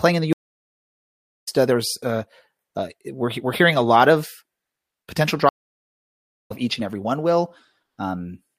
playing in the uh, there's uh, uh, we're we're hearing a lot of potential dropouts if each and every one will. Um,